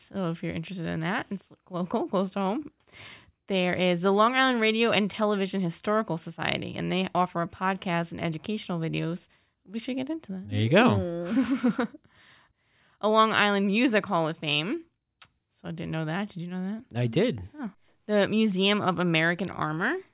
So if you're interested in that, it's local, close to home. There is the Long Island Radio and Television Historical Society, and they offer a podcast and educational videos. We should get into that. There you go. a Long Island Music Hall of Fame. So I didn't know that. Did you know that? I did. Oh. The Museum of American Armor.